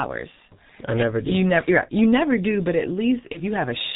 hours. I never do. You never, right. You never do, but at least if you have a shift,